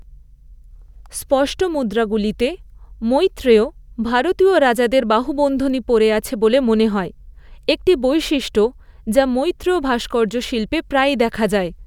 স্পষ্ট মুদ্রাগুলিতে, মৈত্রেয় ভারতীয় রাজাদের বাহুবন্ধনী পরে আছে বলে মনে হয়, একটি বৈশিষ্ট্য যা মৈত্রেয় ভাস্কর্য শিল্পে প্রায়ই দেখা যায়।